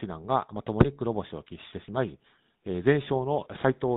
段が共に黒星を喫してしまい、全勝の斎藤